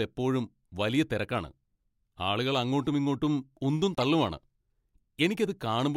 എപ്പോഴും വലിയ തിരക്കാണ്, ആളുകൾ അങ്ങോട്ടുമിങ്ങോട്ടും ഉന്തും തള്ളുമാണ്. എനിക്ക് അത്